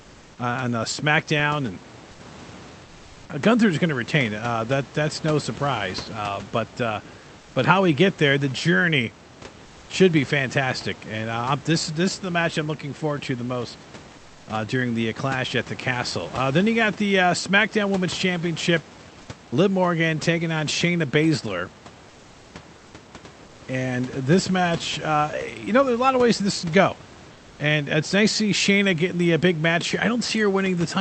uh, on SmackDown. And uh, is going to retain. Uh, that that's no surprise. Uh, but uh, but how we get there, the journey should be fantastic. And uh, this this is the match I'm looking forward to the most. Uh, during the clash at the castle. Uh, then you got the uh, SmackDown Women's Championship. Liv Morgan taking on Shayna Baszler. And this match, uh, you know, there's a lot of ways this can go. And it's nice to see Shayna getting the uh, big match. I don't see her winning the